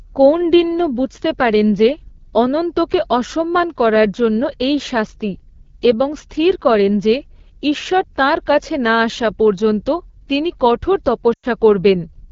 কৌন্ডিন্য বুঝতে পারেন যে, অনন্তকে অসম্মান করার জন্য এই শাস্তি; এবং স্থির করেন যে ঈশ্বর তাঁর কাছে না আসা পর্যন্ত তিনি কঠোর তপস্যা করবেন।